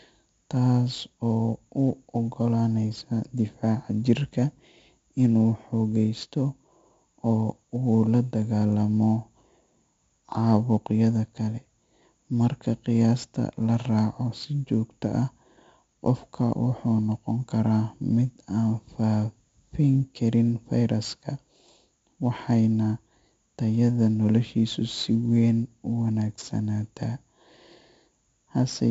taas oo u oggolaanaysa difaaca jirka inuu xoogaysto oo uu la dagaallamo caabuqyada kale. Marka qiyaasta la raaco si joogto ah, qofka wuxuu noqon karaa mid aan faafin karin fayraska, waxayna tayada noloshiisu si weyn u wanaagsanaataa. Hase